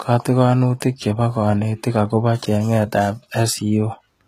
Katikanutik chebo konekit akobo cheng'etap S.E.O